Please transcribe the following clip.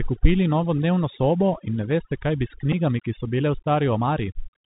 kupili novo dnevno sobo in ne veste, kaj bi s knjigami, ki so bile v stari omari?